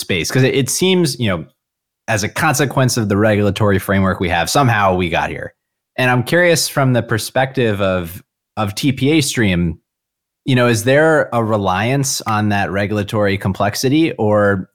space because it, it seems you know as a consequence of the regulatory framework we have somehow we got here and i'm curious from the perspective of of tpa stream you know is there a reliance on that regulatory complexity or